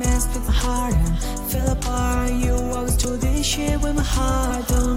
messed with my heart And fell apart You always do this shit with my heart Don't